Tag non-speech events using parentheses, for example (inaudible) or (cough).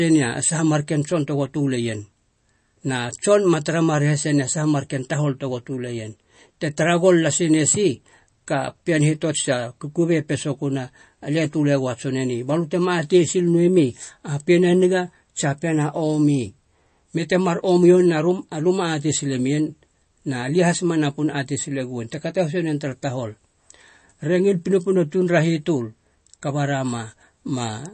nei a saha mar ken tson tego töleien. Na tson ma tara marei hase nei a sa marken tahol tego tölein te tara gol lasi ne si ga pien hitots tsia kukubei pe soköna alia töle goa a tson eni balö tema atei sil nöemi a pien a niga tsia pien a omi, me te omi ua nen (hesitation) alö ma atei sile mien na lia has ma napun atei sile guen te kato hasiuanen tara tahol. Re ngil pinopino tuner a hitöl, kaba rama ma- ma-